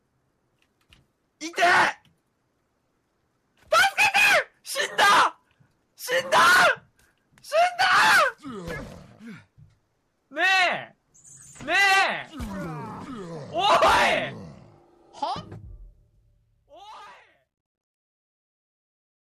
死んだ死んだねえねえおいはおい